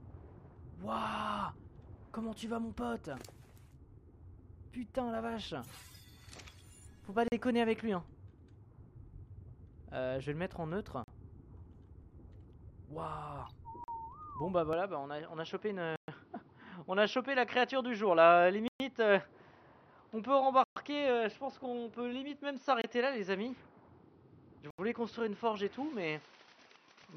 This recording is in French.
Waouh Comment tu vas, mon pote Putain, la vache Faut pas déconner avec lui, hein. Euh, je vais le mettre en neutre. Waouh Bon, bah voilà, bah, on, a, on a chopé une... on a chopé la créature du jour, là. Limite, euh, on peut rembarquer. Euh, je pense qu'on peut limite même s'arrêter là, les amis. Je voulais construire une forge et tout, mais... Mais finalement...